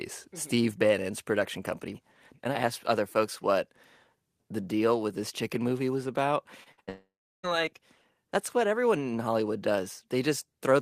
mm-hmm. Steve Bannon's production company. And I asked other folks what the deal with this chicken movie was about, and of like, that's what everyone in Hollywood does. They just throw